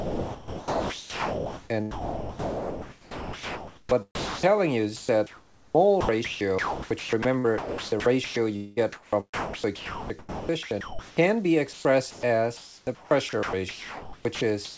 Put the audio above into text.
equals to N1 over N2. What this is telling you is that the mole ratio, which remember is the ratio you get from your stoichiometric coefficient, can be expressed as the pressure ratio, which is the